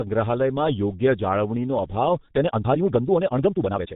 સંગ્રહાલયમાં યોગ્ય જાળવણીનો અભાવ તેને અંધારિયું, ગંદુ અને અણગમતું બનાવે છે.